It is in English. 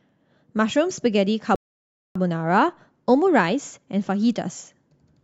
Mushroom Spaghetti Carbonara Omurice and Fajitas